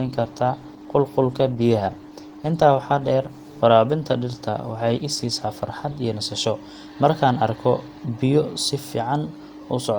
kartaa qulqulka biyaha. Intaa waxaa dheer, waraabinta dhirta waxay i siisaa farxad iyo nasasho. Markaan arko biyaha oo si fiican u